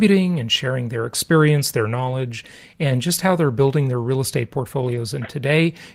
contributing and sharing their experience, their knowledge, and just how they're building their real estate portfolios. And today,